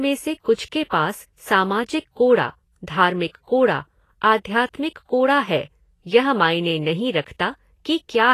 में से कुछ के पास सामाजिक कूड़ा, धार्मिक कूड़ा, आध्यात्मिक कूड़ा है, यह मायने नहीं रखता कि क्या